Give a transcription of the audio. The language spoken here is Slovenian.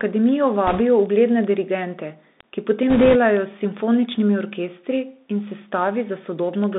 akademijo vabijo ugledne dirigente, ki potem delajo s simfoničnimi orkestri in sestavi za sodobno